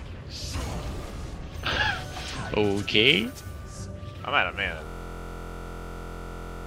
okay. I'm out of mana,